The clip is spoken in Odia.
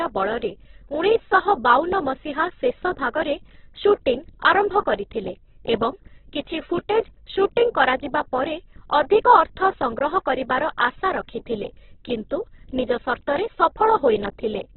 ବଳରେ ଉଣେଇଶଶହ ବାଉନ ମସିହା ଶେଷ ଭାଗରେ ସୁଟିଂ ଆରମ୍ଭ କରିଥିଲେ ଏବଂ କିଛି ଫୁଟେଜ ସୁଟିଂ କରାଯିବା ପରେ ଅଧିକ ଅର୍ଥ ସଂଗ୍ରହ କରିବାର ଆଶା ରଖିଥିଲେ, କିନ୍ତୁ ନିଜ ସର୍ତ୍ତରେ ସଫଳ ହୋଇନଥିଲେ ।